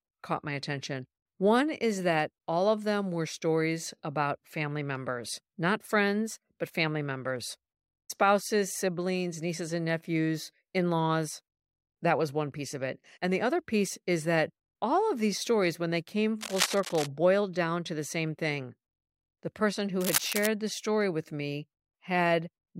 caught my attention. One is that all of them were stories about family members, not friends, but family members spouses, siblings, nieces and nephews, in laws. That was one piece of it. And the other piece is that all of these stories, when they came full circle, boiled down to the same thing. The person who had shared the story with me had